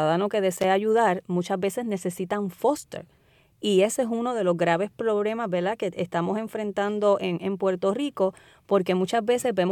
ciudadano que desea ayudar muchas veces necesitan foster. Y ese es uno de los graves problemas ¿verdad? que estamos enfrentando en, en Puerto Rico, porque muchas veces vemos